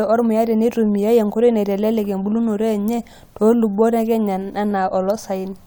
ormuya teneitumiyai nkoitoi naaitelelek embulunoto enye toolubot ekenya anaa oloosaen.